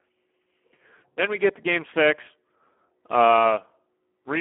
Then we get to game six. Uh,